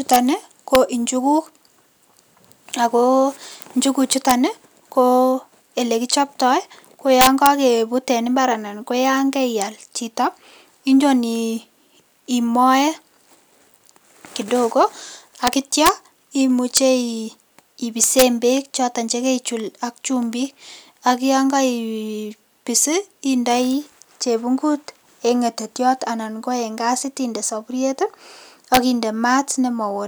ii ko injuguk, ako njuguchuton ii, ko elekichoptoi ii, ko yon kakebut en imbar anan ko yan kaial chito, inyon imoe kidogo ak ityo imuche ibisen peek choton che keichul ak chumbik, ak yon kaibis ii, indoi chebungut eng ngetetyot anan ko eng gasit inde saburiet ii, ak inde maat ne ma oo